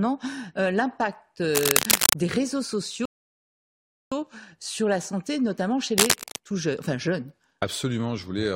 euh, l'impact euh, des réseaux sociaux sur la santé, notamment chez les tout jeunes, Absolument, je voulais euh,